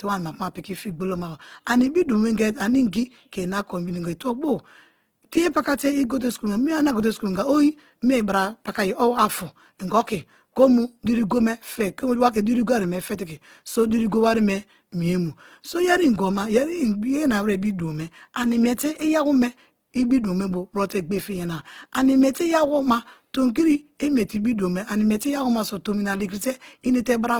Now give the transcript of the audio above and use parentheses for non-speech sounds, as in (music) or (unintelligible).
Te wani mapu ma piki fi gboloma ba ani ibi dumo me ingeri ane ingi ke ina kon dumo me itubo bo tie paka te i go te school me muna ye, mie ane a go te school muna inga oin me ibra pakaye o half inga oki kemu diri go me fe, ke mu te wake mu diri go ari me fete ke so diri go wari me mie mu so iyeri ingibo ma (unintelligible) i yanawere ini dumo me ani miete iyawome ibi dumo me bo bro te gbe fiye yanaba ani miete iyawome ma tomi kiri i miete ibi dumo me iyawome ma so tomi ina lekivi te inete bra